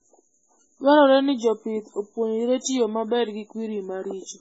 Dwarore ni jopith opuonjre tiyo maber gi kwiri maricho.